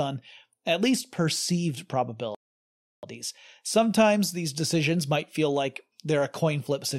on at least perceived probabilities. Sometimes these decisions might feel like they're a coin flip